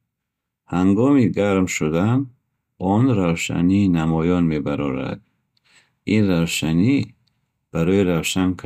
Ҳангоми гарм шудан, он равшании намоён мебарорад. Ин равшанӣ барои равшан